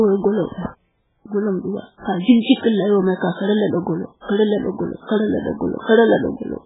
woi golou ai, golo mɨ duwa ka jikjik gɨn la yomai ka kara lade golo, kara lade golo, kara lade golo kara lade golo,